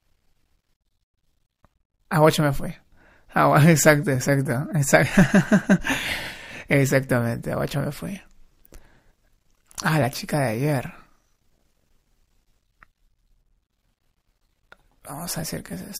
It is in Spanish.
Aguacho me fue. Agua, exacto, exacto, exacto. Exactamente, Aguacho me fui. Ah, la chica de ayer. Vamos a decir que es este.